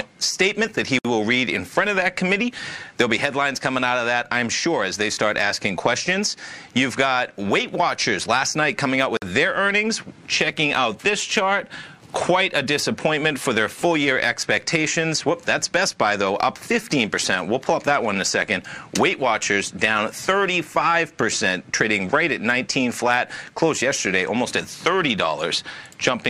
statement that he will read in front of that committee. There'll be headlines coming out of that, I'm sure, as they start asking questions. You've got Weight Watchers last night coming out with their earnings, checking out this chart. Quite a disappointment for their full year expectations. Whoop, that's Best Buy, though, up 15%. We'll pull up that one in a second. Weight Watchers down 35%, trading right at 19 flat. close yesterday almost at $30. Jumping